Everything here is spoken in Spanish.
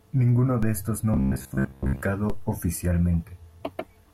ninguno de estos nombres fue publicado oficialmente.